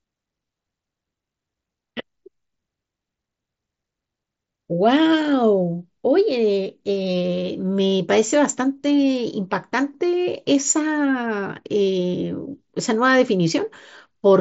wow. Oye, eh, me parece bastante impactante esa, eh, esa nueva definición,